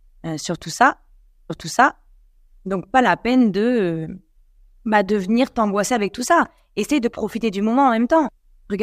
sur tout ça. Donc, pas la peine bah, de, venir t'angoisser avec tout ça. Essaye de profiter du moment en même temps.